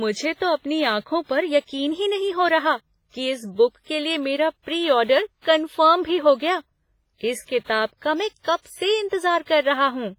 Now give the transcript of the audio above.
मुझे तो अपनी आंखों पर यकीन ही नहीं हो रहा कि इस बुक के लिए मेरा प्री ऑर्डर कन्फर्म भी हो गया। इस किताब का मैं कब से इंतज़ार कर रहा हूँ।